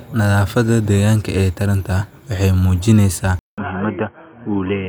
Nadaafadda deegaanka ee taranta waxay muujinaysaa muhiimadda uu